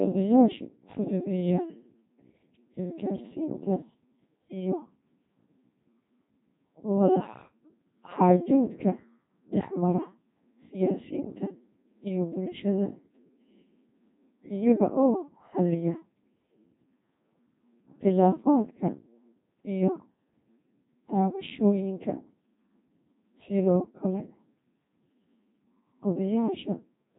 odhayasha fudhudheyan isgarsinta iyo wadha xajodka dexmara siyasinta iyo bulshadha iyago xaliyo khilafadka iyo daabashoyinka. Sidhokale odhayasha